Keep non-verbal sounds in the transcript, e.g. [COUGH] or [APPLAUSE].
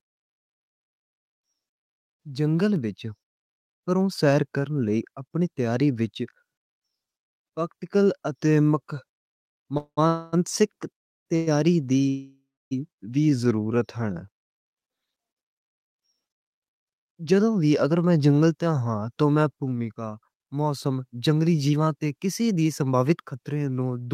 جنگل وچوں پھر میں سیر کرنے لئی اپنی طبیعت وچ پریکٹیکل اتے مضبوط مانسک طبیعت دی وی ضرورتاں۔ [HESITATION] جدوں وی اگر میں جنگل توں ہاں تو میں زمین دا موسم، جنگلی جیواں تے کسی دی سمبھَوِت خطرے نوں